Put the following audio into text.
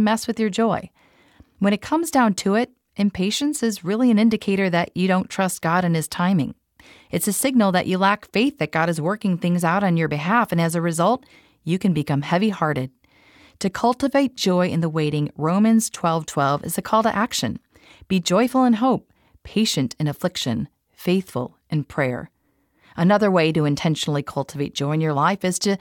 mess with your joy. When it comes down to it, impatience is really an indicator that you don't trust God and His timing. It's a signal that you lack faith that God is working things out on your behalf, and as a result, you can become heavy hearted. To cultivate joy in the waiting, Romans 12 12 is a call to action. Be joyful in hope, patient in affliction, faithful in prayer. Another way to intentionally cultivate joy in your life is to